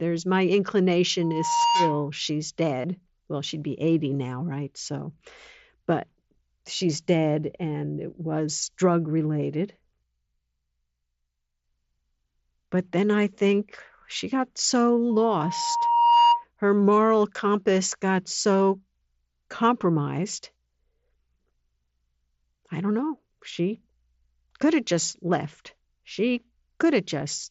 There's my inclination is still she's dead. Well, she'd be 80 now, right? So, but she's dead and it was drug related. But then I think she got so lost. Her moral compass got so compromised. I don't know. She could have just left. She could have just